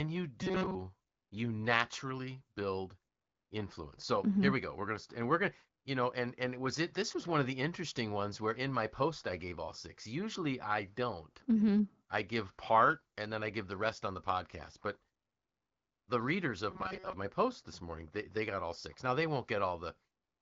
you do, you naturally build influence. So mm-hmm. here we go. We're gonna st- and we're gonna you know and and was it this was one of the interesting ones where in my post I gave all six. Usually I don't. Mm-hmm. I give part and then I give the rest on the podcast. But the readers of my of my post this morning they they got all six. Now they won't get all the